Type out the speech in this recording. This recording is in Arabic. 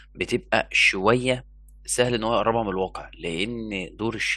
بتبقى شوية سهل إن هو يقربها من الواقع لأن دور